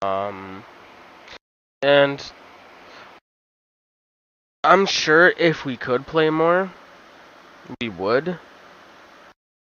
Um, and I'm sure if we could play more, we would.